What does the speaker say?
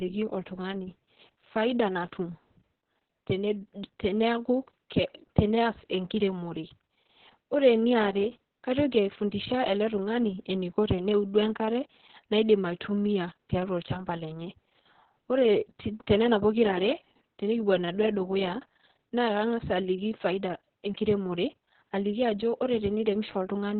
aliki oltung'ani faida natum tened teneaku ke teneas enkiremore. Ore eniare kaitoki aifundisha ele tung'ani eniko teneudu enkare naidim aitumia tiatua olchamba lenye, ore te nena pokirare , tenikipuo enaduo edukuya, naa kang'asa aliki faida enkiremore aliki ajo ore teniremisho oltung'ani